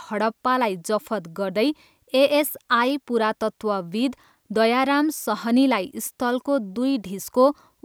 हडप्पालाई जफत गर्दै एएसआई पुरातत्त्वविद् दयाराम सहनीलाई स्थलको दुई ढिस्को